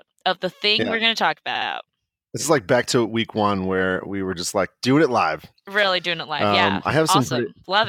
of the thing yeah. we're going to talk about. This is like back to week one where we were just like doing it live. Really doing it live. Um, yeah. I have some. Awesome. Pretty, Love